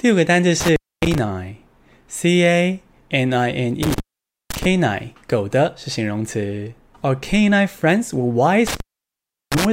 第五个单字canine，c a n i n e，canine 狗的是形容词。Our canine friends were widespread northern